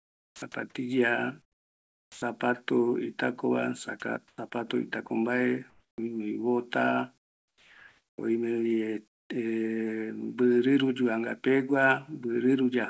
zapatilla, zapatu itaco va, zapato itaco mbae, oimevi bota, oimyee mbɨ rɨru yuvanga pegua, mbɨ rɨɨru yajɨi